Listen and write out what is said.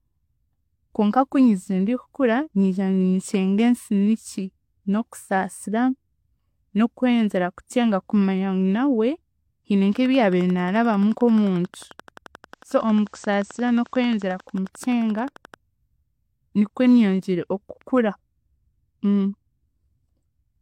konka kunyijire ndikukura niija nkinkyenga ensi niki n'okusaasira, n'okweyongyera kukyenga kumanya ngu nawe hiine nk'ebi yaabiire naarabamu nk'omuntu so omu kusaasira n'okweyongyera kumukyenga, nikwe nyongiire okukura.